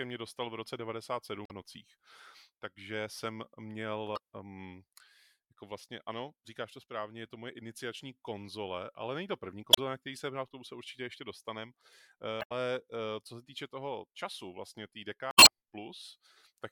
mně dostal v roce 97 Vánocích, takže jsem měl um, jako vlastně, ano, říkáš to správně, je to moje iniciační konzole, ale není to první konzole, na který jsem hrál, k tomu se určitě ještě dostanem, eh, ale eh, co se týče toho času, vlastně té dekády plus, tak